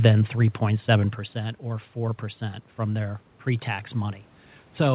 than 3.7% or 4% from their pre tax money. So